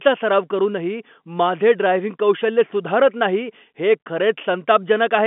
सराव करूनही माझे ड्रायव्हिंग कौशल्य सुधारत नाही हे खरेच संतापजनक